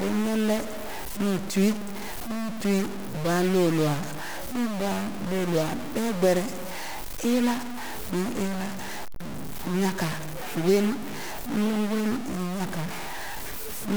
ɓon yenle mi twi, min twi ɓan lo lua mba lo lua ɗe gbere ila min ila nyaka win, min win in nyaka,